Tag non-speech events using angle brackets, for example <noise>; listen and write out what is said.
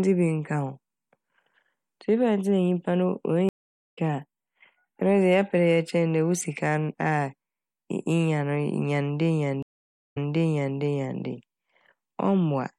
onndzi bi nka ho. Ntsi ebɛnadze ntsi na nyimpa no oenya a ɛno dze <noise> yɛpɛ dɛ yɛkyerɛ ne dɛ wo sika n' a i - inya no nya ne dei nya ne dei nya ne dei ɔmmboa.